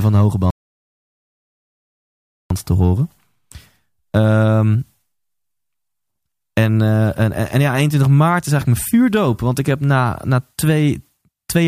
van Hogeband te horen. Ehm, eh, en, en, ja, 21 maart is eigenlijk mijn vuurdoop. Want ik heb na, na twee, twee